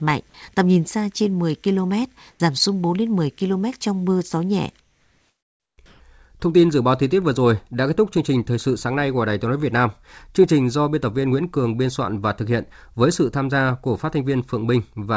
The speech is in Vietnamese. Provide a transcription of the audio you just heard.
mạnh, tầm nhìn xa trên 10 km, giảm xuống 4 đến 10 km trong mưa gió nhẹ, Thông tin dự báo thời tiết vừa rồi đã kết thúc chương trình thời sự sáng nay của Đài Tiếng nói Việt Nam. Chương trình do biên tập viên Nguyễn Cường biên soạn và thực hiện với sự tham gia của phát thanh viên Phượng Bình và